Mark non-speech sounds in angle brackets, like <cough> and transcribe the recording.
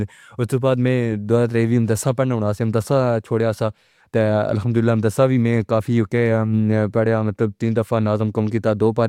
اُس <بچے کی صدا> بعد میں دو تین وی دسہ پڑھنا ہونا تھا دسہ چھوڑیا سا الحمدللہ دسہ بھی میں کافی یو کے پڑھیا مطلب تین دفعہ نازم کم کی تا دو بار